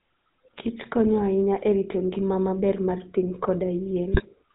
kich konyo ahinya e rito ngima maber mar piny koda yien.